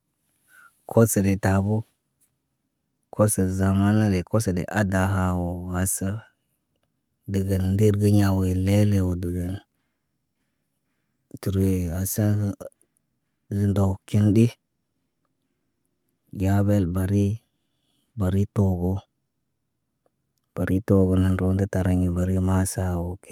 Kosoli tabo, kosol zaamani niko kosode ad- daha woo masə. Degen nder deɲa woo lele wo dəgən. Turi asa gə nə ndo kindi. Geyabel bari bari toobo. Bari toobo na roonda tariɲa bari maasa wo